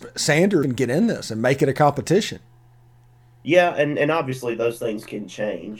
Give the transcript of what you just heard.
Sanders even get in this and make it a competition. Yeah, and, and obviously those things can change